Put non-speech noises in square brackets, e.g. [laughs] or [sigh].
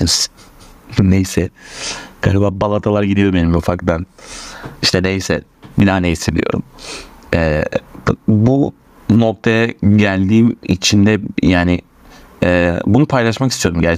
[laughs] neyse. Galiba balatalar gidiyor benim ufaktan. İşte neyse. bir Bina neyse diyorum. Ee, bu noktaya geldiğim içinde yani e, bunu paylaşmak istiyorum